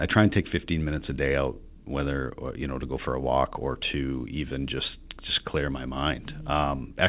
I try and take 15 minutes a day out whether or, uh, you know to go for a walk or to even just just clear my mind mm-hmm. um,